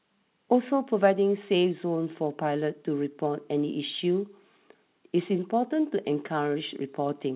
also providing safe zones for pilots to report any issues is important to encourage reporting